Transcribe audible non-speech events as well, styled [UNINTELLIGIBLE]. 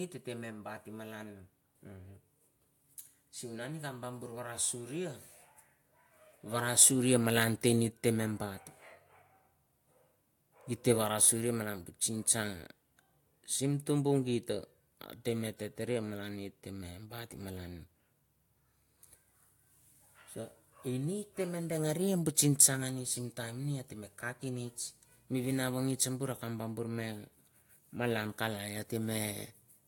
te me bat malan sunan e kap ba bur varasuria varasuria malan malan te tete mi bat. it te varasuria malan bu tsintsang sim tumbu geit a te me te taria malan ni te te me bat malan [NOISE] ini it te me dengaria bu tsintsang sim bu taim ni ate me kakineits, mi vinavangits a kap ba bur me [UNINTELLIGIBLE] kalai. ate me.